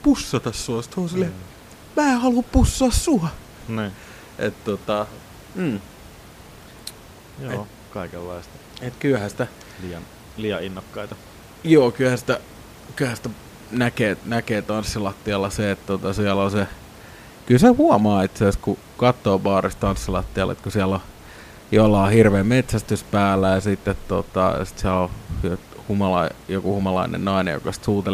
pussata sua, sitten on silleen, mä en halua pussaa sua. Niin. Et tota, mm. Joo, et, kaikenlaista. Et kyllähän sitä. Liian, liian innokkaita. Joo, kyllä sitä, kyllä sitä näkee, näkee tanssilattialla se, että tota, siellä on se, kyllä se huomaa itse asiassa, kun katsoo baarissa tanssilattialla, että kun siellä on jolla on hirveä metsästys päällä ja sitten tota, sit siellä on humala, joku humalainen nainen, joka suutelee